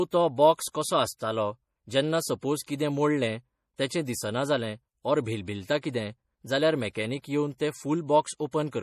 तो भोक्स कसो आसतालो जेन्ना सपोज कितें मोडले तेचें दिसना जालें ऑर भिलभिलता कितें जाल्यार मॅकॅनीक येवन तें फूल बोक्स ओपन